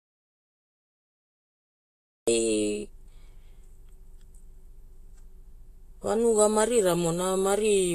ai vanuga mariramo na mari